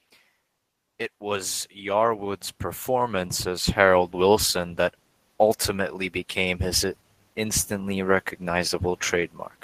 It was Yarwood's performance as Harold Wilson that ultimately became his instantly recognisable trademark.